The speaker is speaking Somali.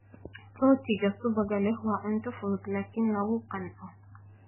Rootiga subagga leh waa cunto fudud laakiin lagu qanco.